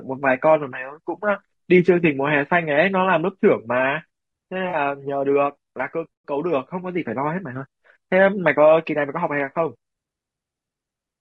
một vài con rồi mày cũng ờ, đi chương trình mùa hè xanh ấy nó làm lớp trưởng mà thế là nhờ được là cơ cấu được không có gì phải lo hết mày ơi thế mày có kỳ này mày có học hè không